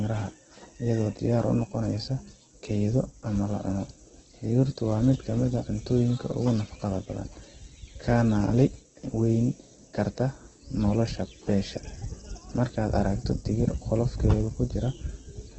miraha, iyadoo diyaar u noqota in la kaydiyo ama la cuno. Digirtu waa mid ka mid ah cuntooyinka ugu nafaqada badan, kanaalin weynna ka qaata nolosha beesha. Markaad aragto digir qolofkoodii ku jira,